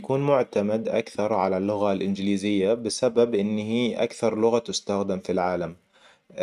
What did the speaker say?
بيكون معتمد أكثر على اللغة الإنجليزية بسبب إن هي أكثر لغة تستخدم في العالم.